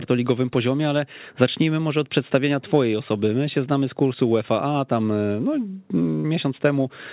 czwartoligowym poziomie, ale zacznijmy może od przedstawienia twojej osoby. My się znamy z kursu UFAA, tam no, miesiąc temu